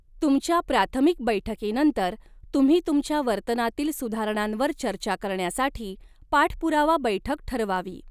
तुमच्या प्राथमिक बैठकीनंतर, तुम्ही तुमच्या वर्तनातील सुधारणांवर चर्चा करण्यासाठी पाठपुरावा बैठक ठरवावी.